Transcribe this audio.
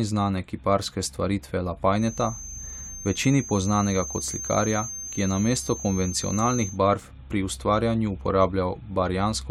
znane kiparske stvaritve Lapajneta, večini poznanega kot slikarja, ki je namesto konvencionalnih barv pri ustvarjanju uporabljal barjansko